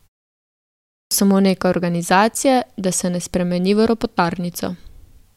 samo nekaj organizacije, da se ne spremeni v ropotarnico.